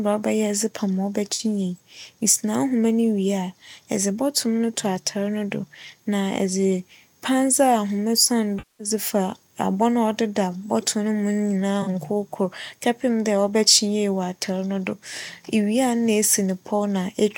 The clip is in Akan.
mbrɛ ͻbɛyɛ a edze pam a ͻbɛkye yie. Isina ahoma no wie a, edze bͻtom no to atar no do na edze pandze a ahoma san do fa abͻn a ͻdeda bͻton no mu no nyinaaa nkorkor kɛpem dɛ ͻbɛkye yie wͻ atar no do. Iwie a nna esi no pͻw na etwa